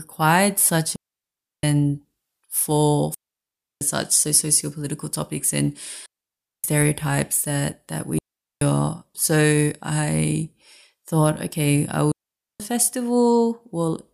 required such and for as such, so socio-political topics and stereotypes that that we endure. So I thought, okay, I will festival. Well,